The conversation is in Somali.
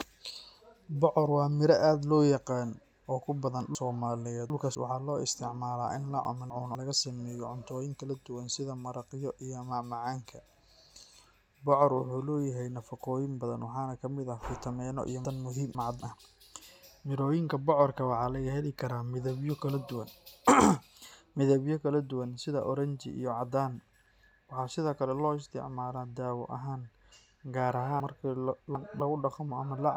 Bocor waa miro aad loo yaqaan oo ku badan dhulka Soomaaliyeed. Waxaa loo isticmaalaa in la cuno ama laga sameeyo cuntooyin kala duwan sida maraqyo iyo macmacaanka. Bocor wuxuu leeyahay nafaqooyin badan, waxaana ka mid ah fiitamiino iyo macdan muhiim ah. Mirooyinka bocorka waxaa laga heli karaa midabyo kala duwan sida oranji iyo caddaan. Waxaa sidoo kale loo isticmaalaa daawo ahaan, gaar ahaan marka lagu dhaqmo ama la